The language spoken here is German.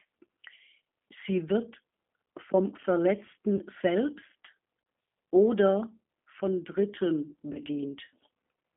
Sie wird vom Verletzten selbst oder von Dritten bedient.